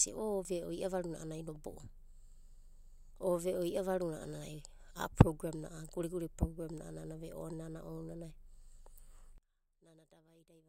sta o ve'o iavaruna a'anai nobo'ona, o veb iavaruna a'anai a'a progremna a'a guriguri program na a'anana ve on ounanai nana da vaidai